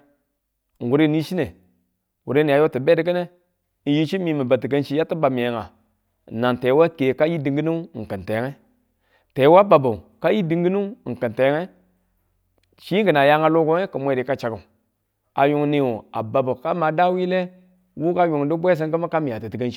n wure chine wureni ayo ti̱bedu kin tenge chi ki̱na ya a lokong ki̱nwedu ka chakku a ying niyu a babu ka ma daa wuyile wukayungdu bwesimu ka miya ti̱kanchiye